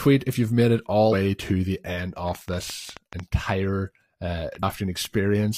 tweet if you've made it all way to the end of this entire uh, drafting experience.